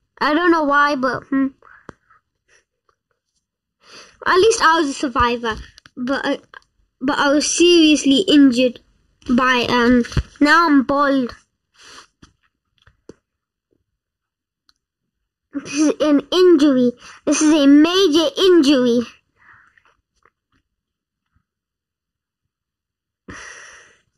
I don't know why, but hmm. at least I was a survivor. But I, uh, but I was seriously injured by um. Now I'm bald. This is an injury. This is a major injury.